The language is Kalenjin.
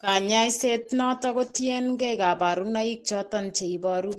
Kanyaisiet noton ko tien kee kabarunaik choton cheibaru